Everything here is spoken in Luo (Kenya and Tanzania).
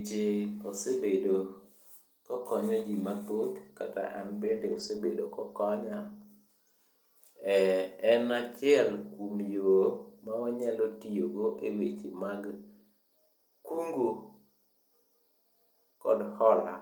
osebedo kokonyo ji mathoth. Kata anbende osebedo kokonya. En achiel kuom yo mawanyalo tiyogo e weche mag kungo kod hola,